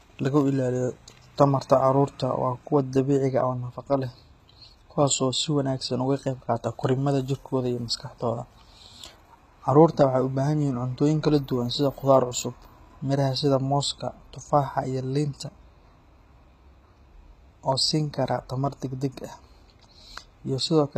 lagu ilaaliyo tamarta carruurta waa kuwa dabiiciga ah oo nafaqo leh kuwaas oo si wanaagsan uga qayb qaata korriimada jirkooda iyo maskaxdooda. Carruurta waxay u baahan yihiin cuntooyin kala duwan sida khudaar cusub, miraha sida mooska, tufaaxa iyo liinta oo siin kara tamar degdeg ah, iyo sidoo